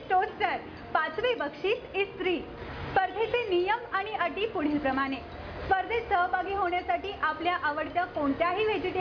toaster पाचवे बक्षीस इस्त्री स्पर्धेचे नियम आणि अटी पुढीलप्रमाणे स्पर्धेत सहभागी होण्यासाठी आपल्या आवडत्या कोणत्याही व्हेजिटेरियन